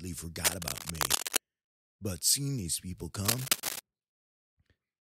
forgot about me but seeing these people come